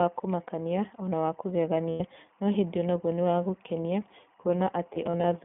wa kũmakania ona wa kũgeania no hĩndĩ ona guo nĩ wa gũkenia, kuona atĩ ona